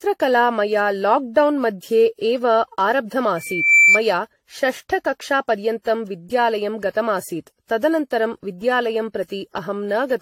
चित्रकला मया lockdown मध्ये एव आरब्धमासीत् मया षष्ठकक्षापर्यन्तं विद्यालयं गतमासीत् तदनन्तरं विद्यालयं प्रति अहं न